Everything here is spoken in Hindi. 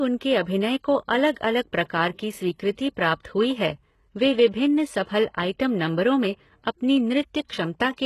उनके अभिनय को अलग अलग प्रकार की स्वीकृति प्राप्त हुई है, वे विभिन्न सफल आइटम नंबरों में अपनी नृत्य क्षमता के